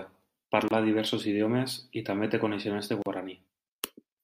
parla diversos idiomes i també té coneixements de guaraní.